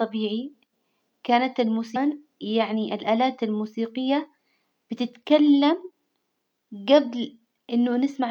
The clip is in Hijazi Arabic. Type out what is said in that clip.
طبيعي، كانت الموسيجى زمان يعني الآلات الموسيقية بتتكلم جبل إنه نسمع